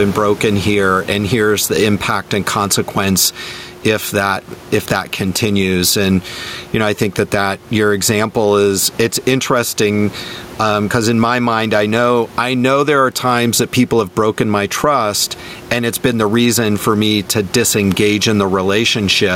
been broken here, and here's the impact and consequence if that if that continues and you know i think that that your example is it's interesting because um, in my mind i know i know there are times that people have broken my trust and it's been the reason for me to disengage in the relationship